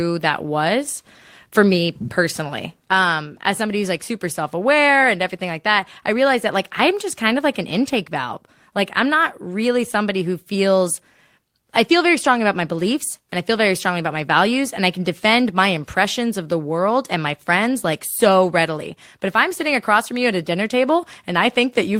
that was for me personally. Um, as somebody who's like super self aware and everything like that, I realized that like I'm just kind of like an intake valve. Like I'm not really somebody who feels. I feel very strong about my beliefs and I feel very strongly about my values and I can defend my impressions of the world and my friends like so readily. But if I'm sitting across from you at a dinner table and I think that you've